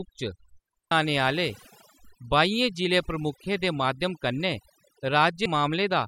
च जाने आह्‌‌‌ले बाइयें जिʼला प्रमुखें दे माध्यम कन्नै राज्य मामलें दा